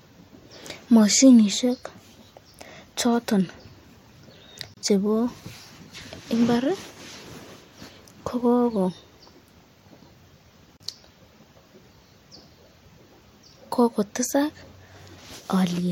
Mashinishek choton chebo imbar ko kotesak olyet